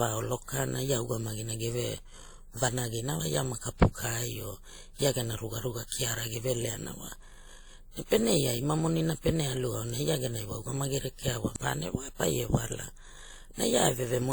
vaolokana ia ugamagina eve vanaginawa ia ma kapu kai o iagena rugaruga kiana geve leana wa ne pene ia ai ma monina pene alaoa nai ia genai wa ugamagi rekea wa pa ene wa pia wala na ia eve